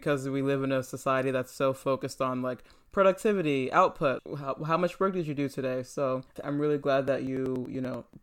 because we live in a society that's so focused on like productivity output how, how much work did you do today so i'm really glad that you you know